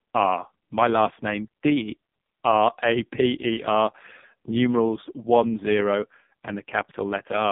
my last name, D R A P E R, numerals one zero and the capital letter R.